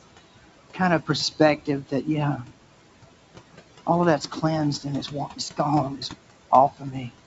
kind of perspective that, yeah, all of that's cleansed and it's, it's gone, it's off of me.